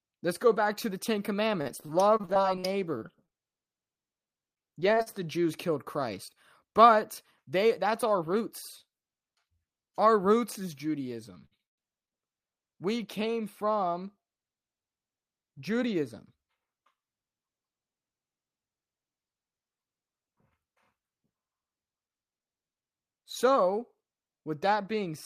Let's go back to the Ten Commandments love thy neighbor. Yes, the Jews killed Christ, but they that's our roots. Our roots is Judaism. We came from Judaism. So, with that being